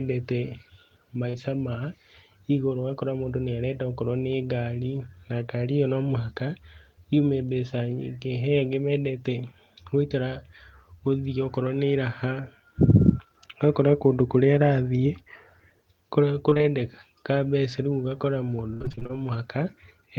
mendete maica ma igũrũ ũgakora mũndũ nĩareka okorwo nĩ ngari, na ngari ĩyo no mũhaka yume mbeca nyingĩ. He angĩ mendete gũikara gũthiĩ okorwo nĩ raha ũgakora kũndũ kũrĩa arathiĩ, kũrendeka mbeca rĩũ ũgakora mũndũ ũcio no mũhaka